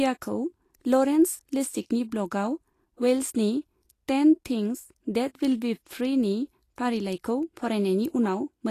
ल'रेन्स लेसिगनि ब्ल'गआव वेल्सनि ten things that will be फ्रीनि फारिलाइखौ फरायनायनि उनाव